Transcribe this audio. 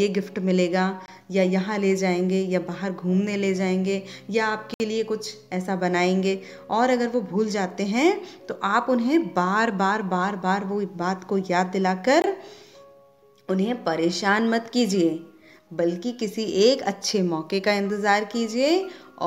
gift मिलेगा या यहाँ ले जाएंगे या बाहर घूमने ले जाएंगे या आपके लिए कुछ ऐसा बनाएंगे और अगर वो भूल जाते हैं तो आप उन्हें बार बार बार बार वो बात को याद दिला जाकर उन्हें परेशान मत कीजिए बल्कि किसी एक अच्छे मौके का इंतज़ार कीजिए